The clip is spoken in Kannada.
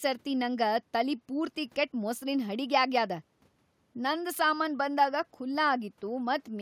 ಸರ್ತಿ ನಂಗ ತಲಿ ಪೂರ್ತಿ ಕೆಟ್ಟ್‌ ಮೊಸ್ರಿನ್ ಹಡಿಗ್ಯಾಗ್ಯಾದ. ನಂದ್‌ ಸಾಮಾನ್ ಬಂದಾಗ ಖುಲ್ಲಾ ಆಗಿತ್ತು ಮತ್‌